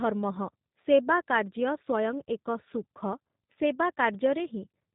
ଧର୍ମଃ' ସେବାକାର୍ଯ୍ୟ ସ୍ୱୟଂ ଏକ ସୁଖ, ସେବାକାର୍ଯ୍ୟରେ ହିଁ